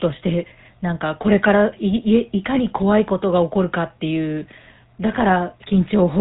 としてなんかこれからいかに怖いことが起こるかっていうだから緊張をほ